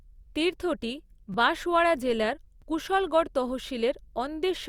তীর্থটি বাঁশওয়ারা জেলার কুশলগড় তহসিলের অন্দেশ্বরের